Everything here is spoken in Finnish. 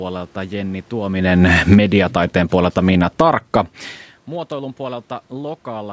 puolelta Jenni Tuominen, mediataiteen puolelta Minna Tarkka, muotoilun puolelta Lokal